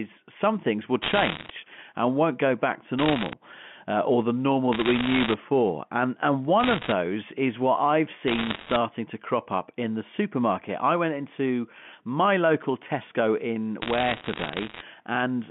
is some things will change and won't go back to normal uh, or the normal that we knew before. And and one of those is what I've seen starting to crop up in the supermarket. I went into my local Tesco in Ware today, and